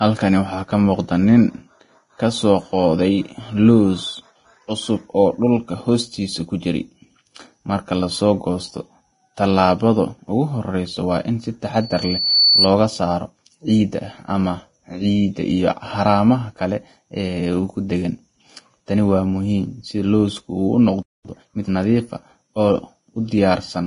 Halkaani waxaa kamuqda nin kasoo qoday loos cusub oo dhulka hostiis kujiray, marka lasoo gosto tilaabada ogu horeyso waa in si taxadar leh loga saaro ciida ama xiniida iyo haraamaha ee gudheegan, taani waa muhiim si loosku uu unoqdo mid nadiif ah oo u diyaarsan